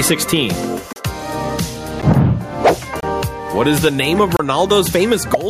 sixteen. What is the name of Ronaldo's famous goal